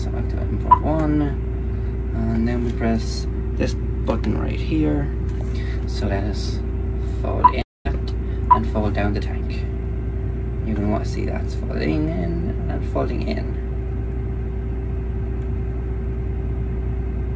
so back to import one, and then we press this button right here. So let us fold in that and fold down the tank. You're going to want to see that's folding in and falling in.